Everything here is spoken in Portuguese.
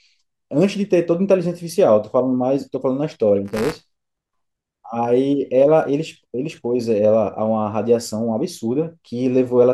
Antes de ter toda a inteligência artificial, tô falando mais, tô falando na história, entendeu? Aí ela, ele, ex- ele expôs ela a uma radiação absurda que levou ela